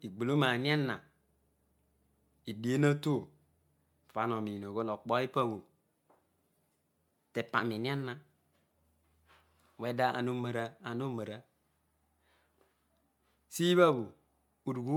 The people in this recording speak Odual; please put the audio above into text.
igholona dio ana edie bho natuoblo pana onina oghool tepani ini ana wethen ana unora ana onara siibhabho orugh